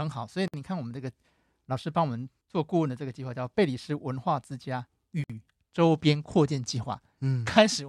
很好，所以你看，我们这个老师帮我们。做顾问的这个计划叫贝里斯文化之家与周边扩建计划。嗯，开始我